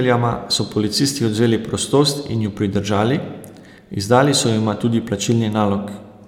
so policisti odvzeli prostost in ju pridržali, izdali so jima tudi plačilni nalog.